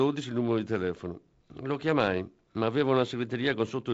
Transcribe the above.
12 il numero di telefono. Lo chiamai ma aveva una segreteria con sotto il